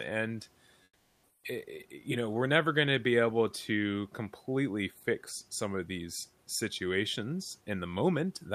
and it, eh, eh, eh, you know we're never going to be able to completely fix some of these situations in the moment